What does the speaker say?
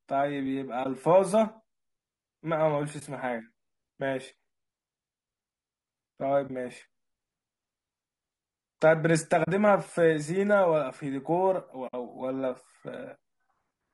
طيب يبقى الفاظة ما ما اقولش اسم حاجه ماشي طيب ماشي طيب بنستخدمها في زينه ولا في ديكور و- أو ولا في